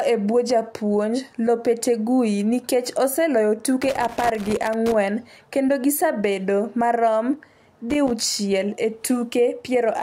e bwo japuonj Lopetegui, nikech oseloyo tuke apar gi ang'wen kendo gisebedo marom di uchiel e tuke piero